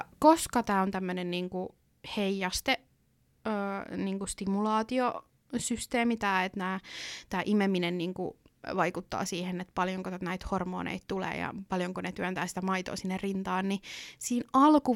koska tämä on tämmöinen niinku heijaste, öö, niinku stimulaatiosysteemi, tämä, että tämä imeminen niinku vaikuttaa siihen, että paljonko tota näitä hormoneita tulee ja paljonko ne työntää sitä maitoa sinne rintaan, niin siinä